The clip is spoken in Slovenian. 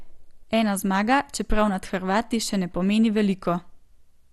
Ena zmaga, čeprav nad Hrvati, še ne pomeni veliko.